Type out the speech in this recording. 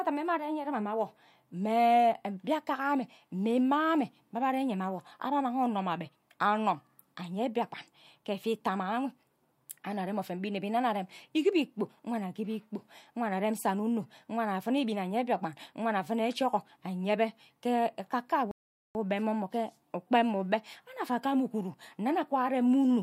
adim mbe are jaga mme ayo mme mbiakak amin mme ima amme are nna mma ayo abe amang onum abe aye mbiakpan ke efai ita mma enwe annuk arem oven nwo inebi nne annuk areb ikib ikpo nkwa anno akim ikpo akwa annuk arem sanu anuk nkwa annuk avin ibin aye mbiakpan nkwa annuk oven ejokor anye be ke akaka ayo nwo ukpe nwo mme ke ukpem mma ukpem annuk mia gama ughuru nne annuk arem mme onu